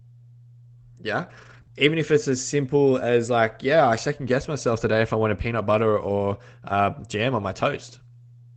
Yeah. Even if it's as simple as, like, yeah, I second guess myself today if I want a peanut butter or uh, jam on my toast.